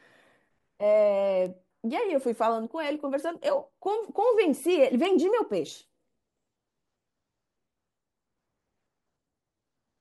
E aí eu fui falando com ele, conversando, eu con- convenci ele, vendi meu peixe.